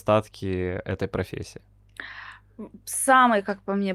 недостатки этой профессии самый, как по мне,